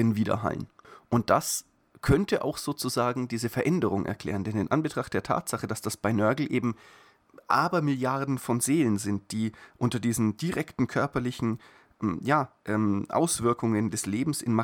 widerhallen. Und das könnte auch sozusagen diese Veränderung erklären, denn in Anbetracht der Tatsache, dass das bei Nörgel eben Abermilliarden von Seelen sind, die unter diesen direkten körperlichen hm, ja, ähm, Auswirkungen des Lebens in